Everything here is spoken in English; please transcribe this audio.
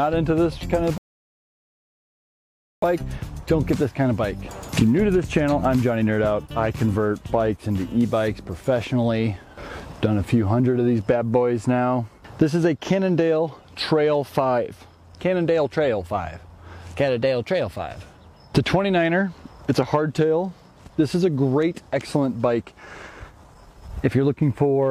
not into this kind of bike, don't get this kind of bike. If you're new to this channel, I'm Johnny Nerdout. I convert bikes into e-bikes professionally. Done a few hundred of these bad boys now. This is a Cannondale Trail 5. Cannondale Trail 5. Cannondale Trail 5. It's a 29er. It's a hardtail. This is a great, excellent bike if you're looking for